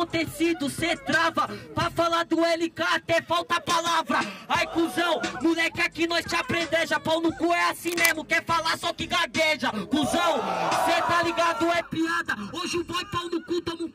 acontecido, cê trava. Pra falar do LK até falta palavra. Ai, cuzão, moleque aqui nós te aprendeja. Pau no cu é assim mesmo, quer falar só que gagueja. Cuzão, cê tá ligado, é piada. Hoje o boy pau no cu toma um